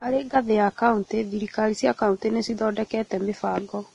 Harĩ ngathĩ ya kauntĩ, thirikari cia kauntĩ nĩ cithondekete mĩbango